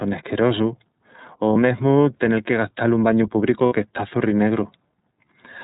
son esquerosu... o mesmu tenel que gastal un bañu púbricu que está çurrinegru.